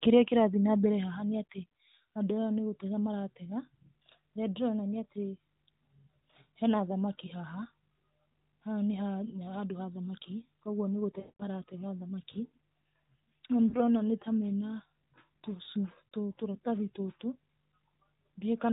Kĩrĩa kĩrathiĩ na mbere haha, nĩ atĩ andũ aya nĩ gũtega maratega. Ũrĩa ndĩrona nĩ atĩ he na thamaki haha, haha nĩ handũ ha thamaki koguo nĩ gũtega maratega thamaki. No nĩndĩrona nĩ ta mena tũcuba, tũratathi tũtũ, ndiũwĩ kana